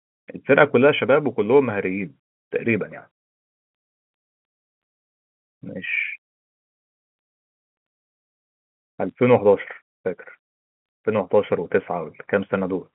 الفرقه كلها شباب وكلهم مهاريين تقريبا يعني مش 2011 فاكر 2011 و9 والكام سنة دول